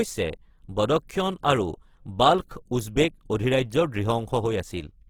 অৱশ্যে, বদক্ষন আৰু Balkh Uzbek অধিৰাজ্যৰ দৃঢ় অংশ হৈ আছিল।